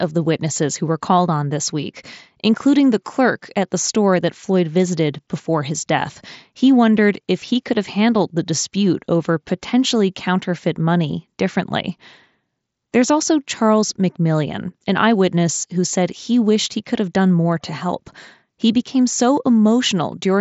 of the witnesses who were called on this week, including the clerk at the store that Floyd visited before his death. He wondered if he could have handled the dispute over potentially counterfeit money differently. There's also Charles McMillian, an eyewitness who said he wished he could have done more to help. He became so emotional during